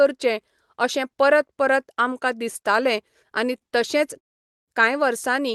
करचें अशें परत परत आमकां दिसतालें आनी तशेंच काय वर्सांनी